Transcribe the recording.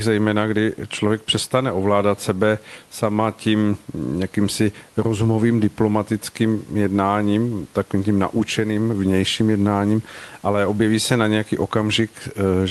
zejména, kdy člověk přestane ovládat sebe sama tím jakýmsi rozumovým diplomatickým jednáním, takovým tím naučeným vnějším jednáním, ale objeví se na nějaký okamžik, eh,